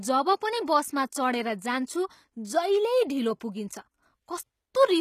जब पनि बसमा चढेर जान्छु, जहिल्यै ढिलो पुगिन्छ, कस्तो